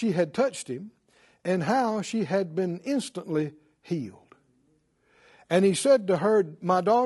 she had touched him and how she had been instantly healed. And he said to her, My daughter,